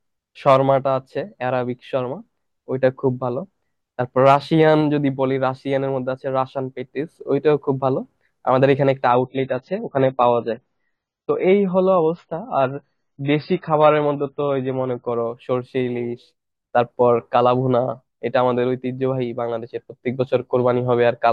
শর্মাটা আছে অ্যারাবিক শর্মা ওইটা খুব ভালো তারপর রাশিয়ান যদি বলি রাশিয়ানের মধ্যে আছে রাশান পেটিস ওইটাও খুব ভালো আমাদের এখানে একটা আউটলেট আছে ওখানে পাওয়া যায় তো এই হলো অবস্থা আর দেশি খাবারের মধ্যে তো এই যে মনে করো সরষে ইলিশ তারপর কালাভুনা এটা আমাদের ঐতিহ্যবাহী বাংলাদেশের প্রত্যেক বছর কোরবানি হবে আর